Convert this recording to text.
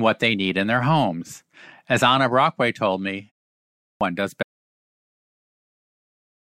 what they need in their homes. As Anna Brockway told me, one does better